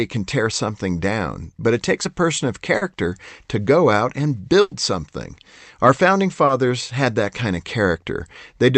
can tear something down, but it takes a person of character to go out and build something. Our founding fathers had that kind of character. They